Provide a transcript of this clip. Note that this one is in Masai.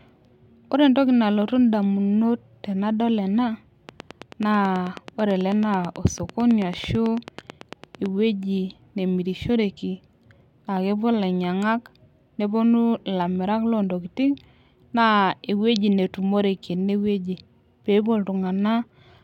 Ore entoki nalotu damunot tenadol ena. naa ore ele naa osokoni ashu ewueji nemirishoreki.aa kepuo ilainyangak nepuonu ilamirak loo wuejitin. naa ewueji netumoreki, ene wueji pee epuo iltunganak